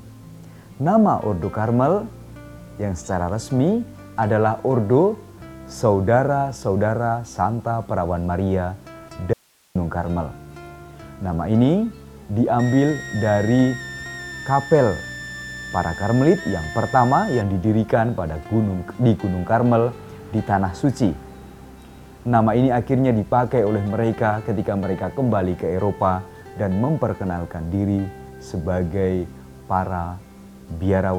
Nama Ordo Karmel yang secara resmi adalah Ordo Saudara-saudara Santa Perawan Maria Gunung Karmel. Nama ini diambil dari kapel para Karmelit yang pertama yang didirikan pada gunung di Gunung Karmel di Tanah Suci. Nama ini akhirnya dipakai oleh mereka ketika mereka kembali ke Eropa dan memperkenalkan diri sebagai para biarawan,